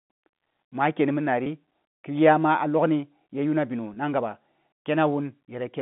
ma keni min nari kini ya ma a logni ka yuwa bino na gaba kyena wun ya kyen